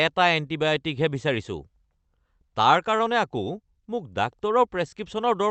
এটা এণ্টিবায়'টিকহে বিচাৰিছোঁ! তাৰ কাৰণে আকৌ মোক ডাক্তৰৰ প্ৰেছক্ৰিপশ্যনৰ